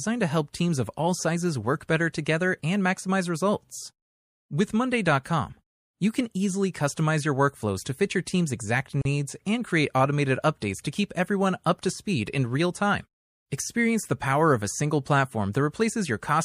designed to help teams of all sizes work better together and maximize results. With Monday.com, you can easily customize your workflows to fit your team's exact needs and create automated updates to keep everyone up to speed in real time. Experience the power of a single platform that replaces your costly